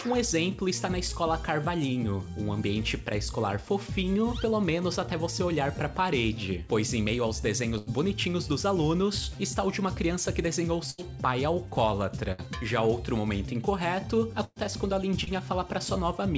Um exemplo está na escola Carvalhinho, um ambiente pré-escolar fofinho, pelo menos até você olhar para a parede, pois em meio aos desenhos bonitinhos dos alunos está o de uma criança que desenhou seu pai alcoólatra. Já outro momento incorreto acontece quando a Lindinha fala para sua nova